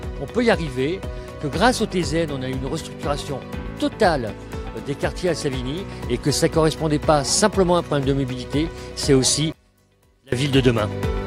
on peut y arriver, que grâce au TZN, on a une restructuration totale des quartiers à Savigny et que ça ne correspondait pas simplement à un problème de mobilité, c'est aussi la ville de demain.